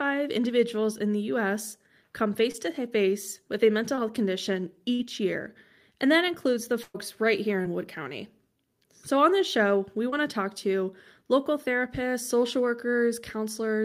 five individuals in the US come face to face with a mental health condition each year, and that includes the folks right here in Wood County. So, on this show, we want to talk to local therapists, social workers, counselors,